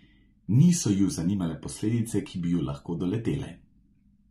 Niso ju zanimale posledice, ki bi ju lahko doletele.